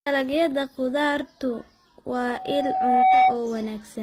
Dalagyada khudaartu waa il cunto oo wanaagsan.